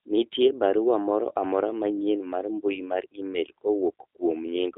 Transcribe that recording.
nitie barua moro amora manyien mar mbui mar email kowuok kuom nying